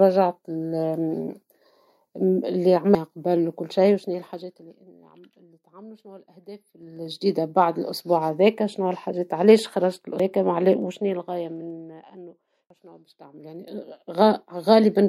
مراجعة لي عملتوا معناها قبل كل شيء ، وشنيا هي الحاجات لي تعملوا ، وشنوا هوما الأهداف الجديد بعد الأسبوع هذاكا ، شنوا علاش خرجت الأسبوع هذاكا ، وشنيا الغاية أنو ، شنوا باش تعمل غالبا